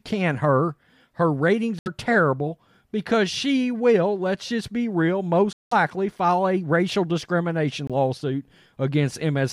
can her. Her ratings are terrible because she will, let's just be real, most likely file a racial discrimination lawsuit against